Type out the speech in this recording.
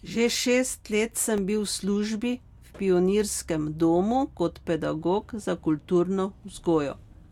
Že šest let sem bil v službi v Pionirskem domu kot pedagog za kulturno vzgojo.